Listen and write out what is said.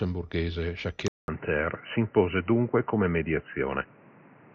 lussemburghese Jacques Santer si impose dunque come mediazione.